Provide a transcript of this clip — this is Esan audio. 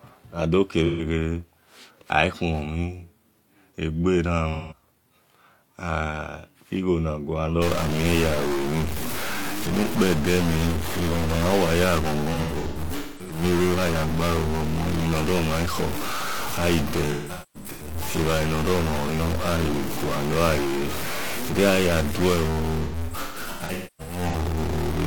ofubhe-egbe, aikhuomhin egbe ran omhan igho na gualor aya lue mhin ena-kpe de ni eghon-eghon oakhai a ya, ghon-ghon oo ami-igho ye gbalo gho-omon emhin no ri-omha-ekho aghi dee ebhale no ri akhian ya lue ooooo